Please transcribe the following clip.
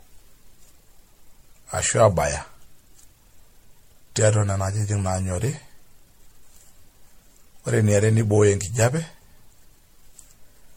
ashu abaya tiatua nena ajijik nanyori. Ore eniare nibooyo enkijape,